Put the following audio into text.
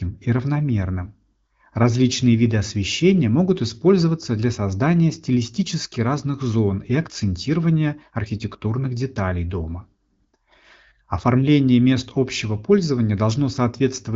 и равномерным. Различные виды освещения могут использоваться для создания стилистически разных зон и акцентирования архитектурных деталей дома. Оформление мест общего пользования должно соответствовать